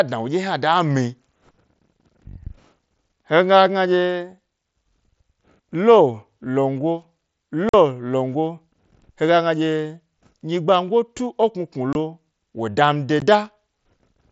dnawnu ɗye hna mi, hega gna ɗye lo, longo lo, longo hega gna ɗye nyi gbango tu ė knu knulo wo dan de da